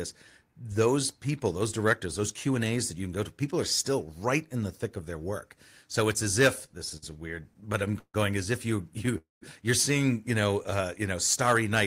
this, those people, those directors, those Q and A's that you can go to, people are still right in the thick of their work. So it's as if this is a weird, but I'm going as if you you you're seeing you know uh, you know Starry Night